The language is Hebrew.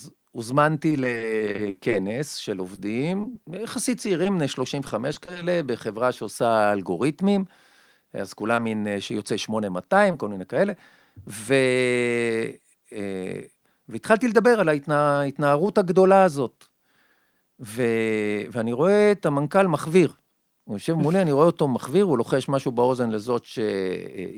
הוזמנתי לכנס של עובדים, יחסית צעירים, בני 35 כאלה, בחברה שעושה אלגוריתמים, אז כולם מין אה, שיוצא 8200, כל מיני כאלה, ו... אה, והתחלתי לדבר על ההתנערות הגדולה הזאת. ו... ואני רואה את המנכ"ל מחוויר. הוא יושב מולי, אני רואה אותו מחוויר, הוא לוחש משהו באוזן לזאת שהזמינה